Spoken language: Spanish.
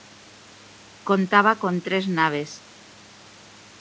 Contaba con tres naves,